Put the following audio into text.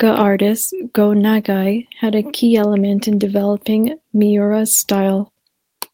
artist Go Nagai had a key element in developing Miura's style.